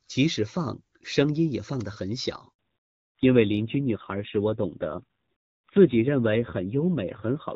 即使放，声音也放得很小，因为邻居女孩使我懂得，自己认为很优美、很好